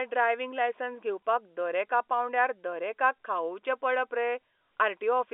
Driving licence घेवपाक दरेका पावंड्यार दरेकाक खावोवचें पडप रे आर.टी.ओ.